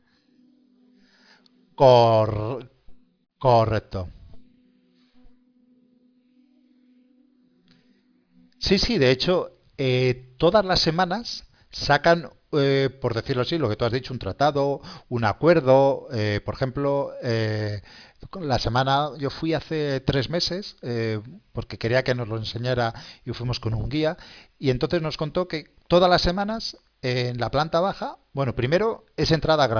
cor, correcto. Sí, sí, de hecho, eh, todas las semanas sacan, eh, por decirlo así, lo que tú has dicho, un tratado, un acuerdo. eh, por ejemplo, eh, la semana, yo fui hace tres meses eh, porque quería que nos lo enseñara y fuimos con un guía y entonces nos contó que todas las semanas eh, en la planta baja, bueno, primero es entrada